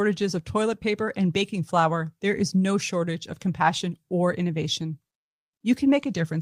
shortages of toilet paper and baking flour, there is no shortage of compassion or innovation. You can make a difference